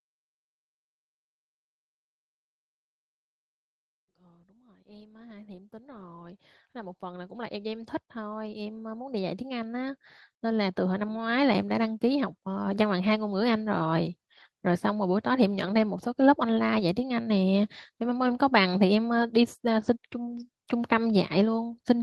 Ờ đúng rồi em á ha, thì em tính rồi là một phần là cũng là em do em thích thôi em ờ, muốn đi dạy tiếng Anh á nên là từ hồi năm ngoái là em đã đăng ký học ờ, văn bằng hai ngôn ngữ Anh rồi rồi xong rồi buổi tối thì em nhận thêm một số cái lớp online dạy tiếng Anh nè em mong em có bằng thì em ờ, đi ờ, xin trung trung tâm dạy luôn xin